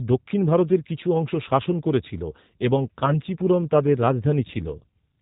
দক্ষিণ ভারতের কিছু অংশ শাসন করেছিল, এবং কাঞ্চিপুরম তাদের রাজধানী ছিল।